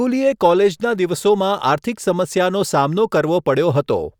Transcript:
ગાંગુલીએ કોલેજના દિવસોમાં આર્થિક સમસ્યાનો સામનો કરવો પડ્યો હતો.